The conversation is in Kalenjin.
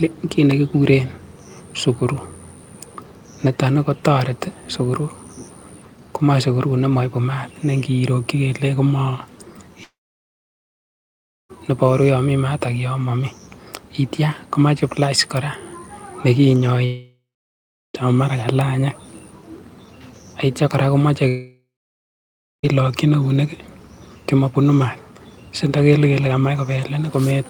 nekikure screw niton kotereti sukuru komae sukuru nemaipe maat nengiri kole koma neiparu yon mi maat ako yon mami, itya komae pliers kora nekinyoen chepore kalanyikei, nityo kora komachei chekilakchini eunik chemabunei maat sindakelu kole komae kopelini